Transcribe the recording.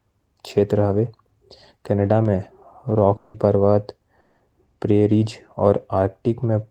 क्षेत्रीय अंतर हावय। इहां कनाडा के पारंपरिक व्यंजन हावयं। मछली अउ ब्रू